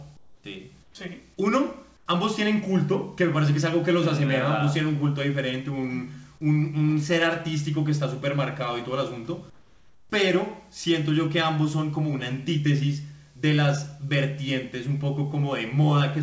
Sí. Uno, ambos tienen culto, que me parece que es algo que los asemeja. Ambos tienen un culto diferente, un un, ser artístico que está súper marcado y todo el asunto, pero siento yo que ambos son como una antítesis de las vertientes un poco como de moda que